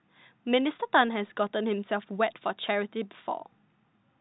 Minister Tan has gotten himself wet for charity before